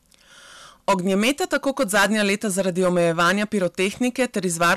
Ognjemeta tako kot zadnja leta zaradi omejevanja pirotehnike ter iz